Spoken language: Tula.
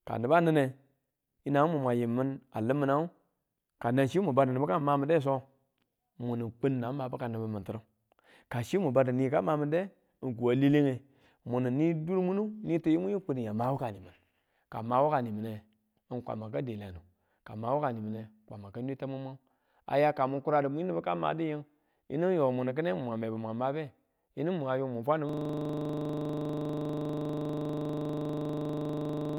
ka niba ne yinangu mun mwan yimin a liminagu kananchi mun badu nibu maminde so? mu ni kung nan ma bikam nibu min tinu ka chi mun badu nibu kan man minde n ku a lelenge mumin ni durmunu ni ti yimwiyu kun yaang ma waka nimin, kan ma waka ni mine n kwama ka delanu ka ma waka ni mine n kwama nwe tamang mwan a ya ka mu kuradu mwi nibuka madi ying yinu yo muni kine mwan webu maben yinu mwang a ying mu fwa nibu